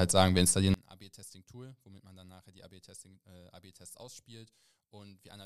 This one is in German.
halt sagen, wir installieren ein AB-Testing-Tool, womit man dann nachher die AB-Testing, äh, AB-Tests ausspielt und wir